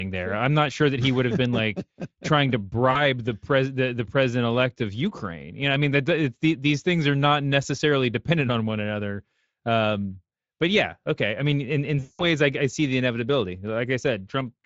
there, I'm not sure that he would have been like trying to bribe the pres the, the president elect of Ukraine. You know, I mean that these things are not necessarily dependent on one another. Um, but yeah, okay. I mean, in, in ways, I, I see the inevitability. Like I said, Trump